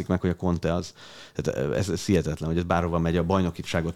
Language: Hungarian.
meg, hogy a Conte az, tehát ez, ez hihetetlen, hogy ez bárhova megy a bajnokságot